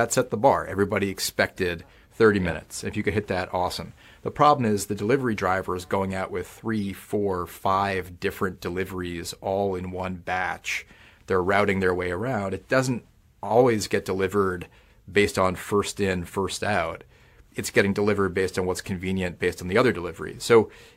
that set the bar. Everybody expected 30 yeah. minutes. If you could hit that, awesome. The problem is the delivery driver is going out with three, four, five different deliveries all in one batch. They're routing their way around. It doesn't always get delivered based on first in, first out. It's getting delivered based on what's convenient based on the other delivery. So